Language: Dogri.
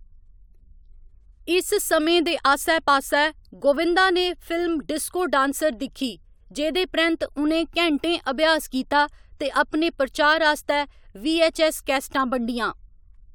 इस समें दे आस्सै पास्सै, गोविंदा ने फिल्म डिस्को डांसर दिक्खी, जेह्‌दे परैंत्त उ'नें घैंटें अभ्यास कीता ते अपने प्रचार आस्तै वीऐच्चऐस्स कैसेटां बंडियां।